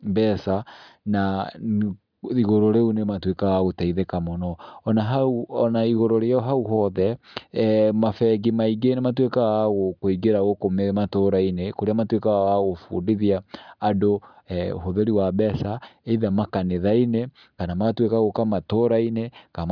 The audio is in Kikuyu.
mbeca na nĩ igũrũ rĩu nĩ matuĩkaga wa gũteithĩka mũno. Ona hau ona igũrũ rĩa hau hothe, mabengi maingĩ nĩ matuĩkaga wa kũngũira gũkũ matũra-inĩ kũrĩa matuĩkaga wa gũbunditia andũ ũhũthĩri wa mbeca ĩitha makanitha-inĩ kana magatuĩka gũka matũra-inĩ kana